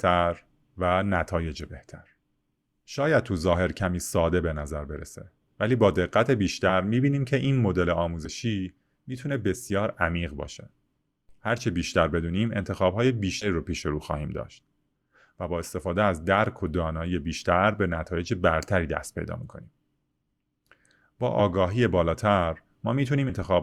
بهتر و نتایج بهتر. شاید تو ظاهر کمی ساده به نظر برسه ولی با دقت بیشتر میبینیم که این مدل آموزشی میتونه بسیار عمیق باشه هرچه بیشتر بدونیم های بیشتری رو پیش رو خواهیم داشت و با استفاده از درک و دانایی بیشتر به نتایج برتری دست پیدا میکنیم با آگاهی بالاتر ما میتونیم های